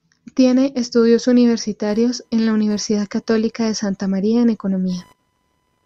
Tiene estudios universitarios en la Universidad Católica de Santa María en Economía.